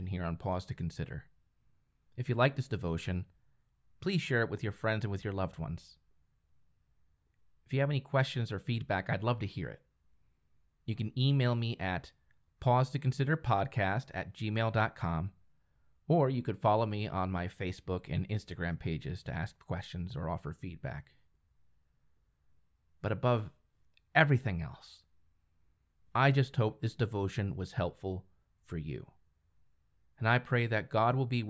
here on Pause to Consider. If you like this devotion, please share it with your friends and with your loved ones. If you have any questions or feedback, I'd love to hear it you can email me at pause to consider podcast at gmail.com or you could follow me on my Facebook and Instagram pages to ask questions or offer feedback. But above everything else, I just hope this devotion was helpful for you. And I pray that God will be